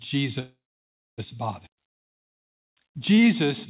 Jesus bothered. Jesus